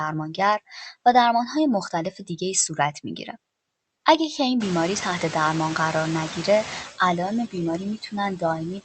درمانگر و درمانهای مختلف دیگه صورت میگیره. اگه که این بیماری تحت درمان قرار نگیره، علائم بیماری میتونن دائمی